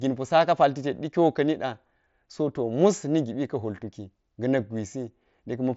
gin po saka palti tedɗi kiwo ka̱ niɗa so to mus nigi ɓi ka̱ hwol tuki ga̱ na̱k gwisi yek ma̱